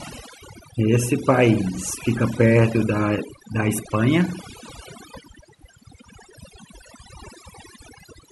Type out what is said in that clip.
Esse país fica perto da, da Espanha?